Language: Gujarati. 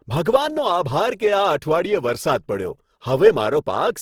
ભગવાનનો આભાર કે આ અઠવાડિયે વરસાદ પડ્યો. હવે મારો પાક